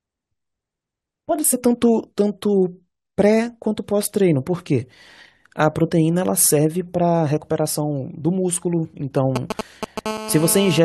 Pode ser tanto, tanto pré quanto pós-treino, por quê? A proteína ela serve para recuperação do músculo, então se você ingere,